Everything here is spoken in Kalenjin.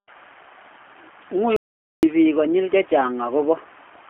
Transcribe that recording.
ng'ung'unyi biik konyil chechang akobo